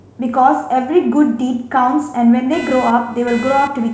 because every good deed counts and when they grow up they will grow up to be